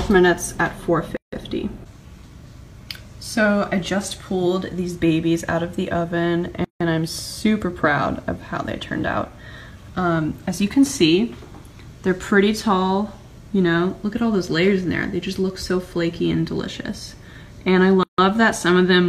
minutes at 450. So I just pulled these babies out of the oven and I'm super proud of how they turned out. Um, as you can see, they're pretty tall, you know, look at all those layers in there. They just look so flaky and delicious. And I love that some of them